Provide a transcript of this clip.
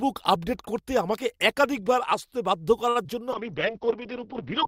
Update করতে আমাকে একাধিকবার আসতে বাধ্য করার জন্য আমি ব্যাঙ্ক কর্মীদের উপর বিরক্ত।